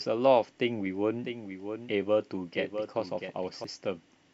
is A lot of things we weren't able to get because of our system